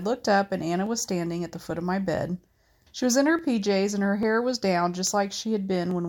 looked up and Anna was standing at the foot of my bed. She was in her PJs and her hair was down just like she had been when